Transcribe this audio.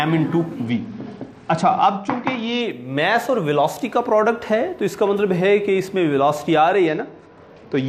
M into V अच्छा अब चूंकि ये मैस और विलासिटी का प्रोडक्ट है तो इसका मतलब है कि इसमें वेलोसिटी आ रही है ना तो